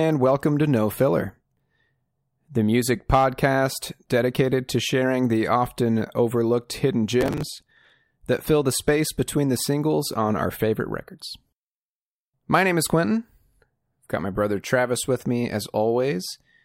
and welcome to No Filler, the music podcast dedicated to sharing the often overlooked hidden gems that fill the space between the singles on our favorite records. My name is Quentin. I've got my brother Travis with me as always,